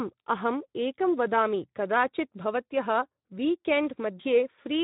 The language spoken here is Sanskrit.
अहं एकं वदामि कदाचित् भवत्यः विकेण्ड् मध्ये फ्री़